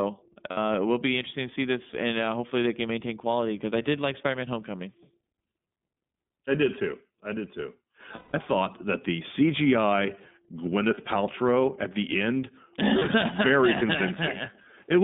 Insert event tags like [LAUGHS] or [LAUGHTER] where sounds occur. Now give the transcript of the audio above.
uh, it will be interesting to see this, and uh, hopefully they can maintain quality because I did like Spider-Man: Homecoming. I did too. I did too. I thought that the CGI Gwyneth Paltrow at the end was very convincing. [LAUGHS] It